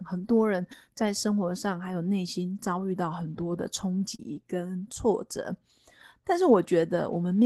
很多人在生活上还有内心遭遇到很多的冲击跟挫折。但是我觉得，我们面